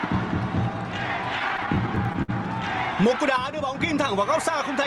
Một cú đá đưa bóng kim thẳng vào góc xa không thành